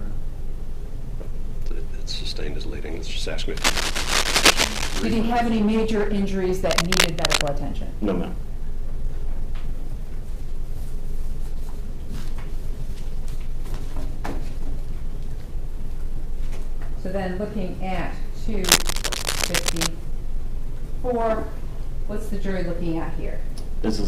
It's sustained as leading. It's just asking if he just. Did he have any major injuries that needed medical attention? No, ma'am. So then looking at 254, what's the jury looking at here? This is